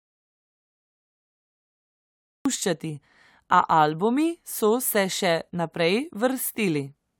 popuščati, a albumi so se še naprej vrstili.